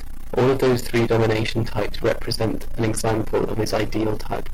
All of those three domination types represent an example of his ideal type